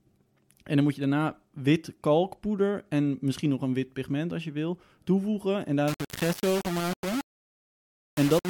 En dan moet je daarna wit kalkpoeder en misschien nog een wit pigment als je wil toevoegen. En daar een soort gesso van maken. En dat,